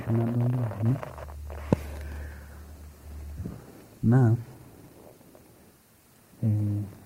ashu nadolita tene naa eh